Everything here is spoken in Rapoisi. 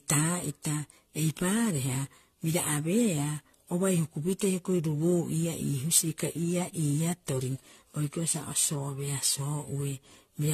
oitaa'ita eipaareha bira abeea obai hukupitee hioko'i ruboou ii'aa ii husiri kai ii'aa ii atori, boikiro sa o sobeasoo ue bira